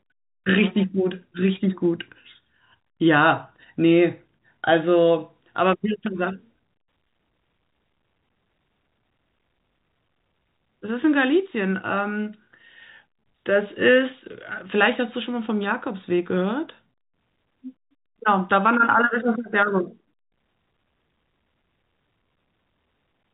Richtig gut, richtig gut. Ja, nee, also, aber wie du schon sagst, es ist in Galizien. Ähm, das ist, vielleicht hast du schon mal vom Jakobsweg gehört. Ja, da wandern alle bis nach Santiago.